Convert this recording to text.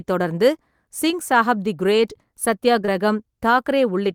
தொடர்ந்து Singh Saab the great, சத்தியாகிரகம், தாக்கரே உள்ளிட்ட